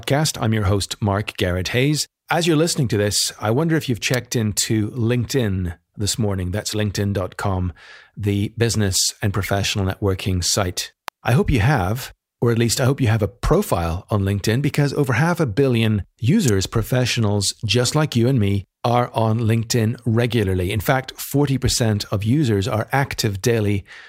podcast. I'm your host, Mark Garrett Hayes. As you're listening to this, I wonder if you've checked into LinkedIn this morning. That's linkedin.com, the business and professional networking site. I hope you have, or at least I hope you have a profile on LinkedIn because over half a billion users, professionals just like you and me, are on LinkedIn regularly. In fact, 40% of users are active daily